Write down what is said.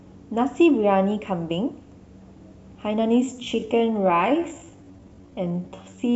Nasi Briyani Kambing Hainanese Chicken Rice and